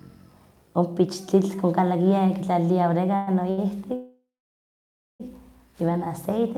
ompa ich tlitl kikalakiah iwan kitlaliliah oregano ihtik, iwan aceite